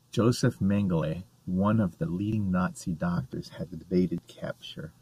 Josef Mengele, one of the leading Nazi doctors, had evaded capture.